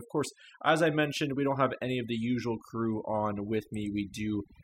of course, as I mentioned, we don't have any of the usual crew on with me. We do